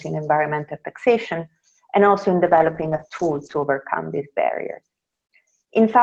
environmental taxation and also in developing a tool to overcome these barriers. In